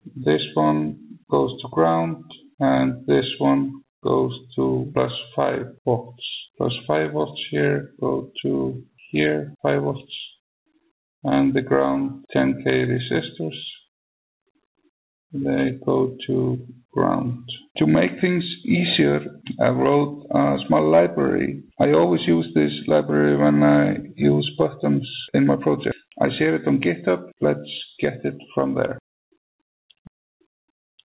This one goes to ground and this one goes to plus 5 volts. Plus 5 volts here, go to here 5 volts and the ground 10k resistors. They go to ground. To make things easier, I wrote a small library. I always use this library when I use buttons in my project. I share it on GitHub. Let's get it from there